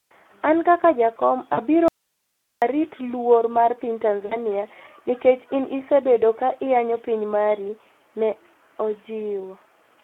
"An kaka jakom abiro arit luor mar piny Tanzania, nikech in isebedo ka iyanyo piny mari," ne ojiwo